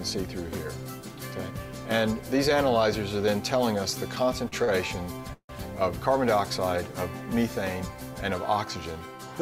see through here. Okay? And these analyzers are then telling us the concentration of carbon dioxide, of methane, and of oxygen.